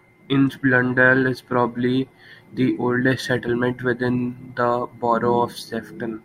Ince Blundell is probably the oldest settlement within the borough of Sefton.